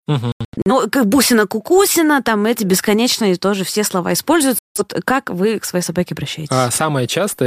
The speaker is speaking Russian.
Угу. Ну, Но как бусина кукусина, там эти бесконечные тоже все слова используются. Вот как вы к своей собаке обращаетесь? А самое частое